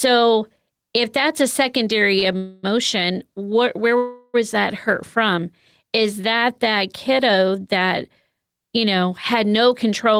So if that's a secondary emotion, what where was that hurt from? Is that that kiddo that you know had no control